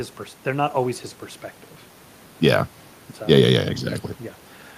his. Pers- they're not always his perspective. Yeah. So, yeah, yeah, yeah, exactly. Yeah.